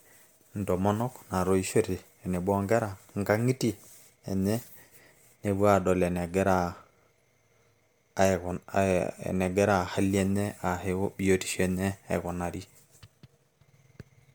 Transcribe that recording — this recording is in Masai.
intomonok naatoishote tenebo onkera nkang'itie enye nepuo aadol enegira hali enye aashu biotisho aikunari.